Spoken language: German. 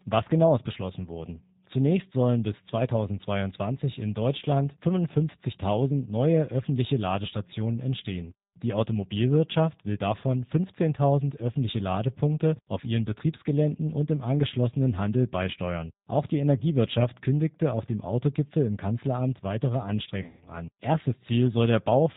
Was genau ist beschlossen worden? Zunächst sollen bis 2022 in Deutschland 55.000 neue öffentliche Ladestationen entstehen. Die Automobilwirtschaft will davon 15.000 öffentliche Ladepunkte auf ihren Betriebsgeländen und im angeschlossenen Handel beisteuern. Auch die Energiewirtschaft kündigte auf dem Autogipfel im Kanzleramt weitere Anstrengungen an. Erstes Ziel soll der Bau